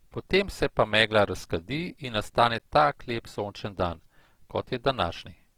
Potem se pa megla razkadi in nastane tak lep sončen dan, kot je današnji.